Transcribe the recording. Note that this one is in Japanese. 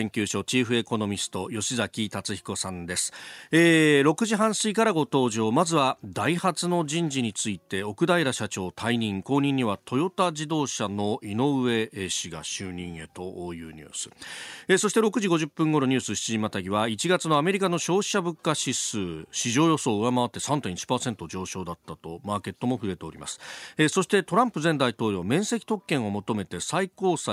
究所チーフエコノミスト吉崎達彦さんです、えー、6時半過ぎからご登場まずはダイハツの人事について奥平社長退任後任にはトヨタ自動車の井上氏が就任へというニュース、えー、そして6時50分頃ニュース7時またぎは1月のアメリカの消費者物価指数市場予想を上回って3.1%上昇だったとマーケットとも触れております、えー、そしてトランプ前大統領免責特権を求めて最高裁